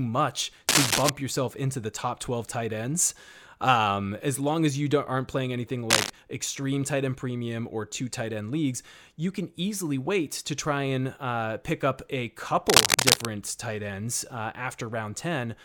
much to bump yourself into the top 12 tight ends. Um, as long as you aren't playing anything like extreme tight end premium or two tight end leagues, you can easily wait to try and uh, pick up a couple different tight ends uh, after round 10